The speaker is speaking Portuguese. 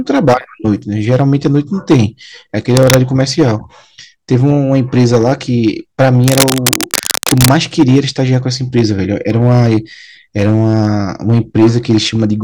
trabalham à noite, né? Geralmente à noite não tem. É aquele horário comercial. Teve um, uma empresa lá que, pra mim, era o, o que eu mais queria era estagiar com essa empresa, velho. Era uma, era uma, uma empresa que eles chamam de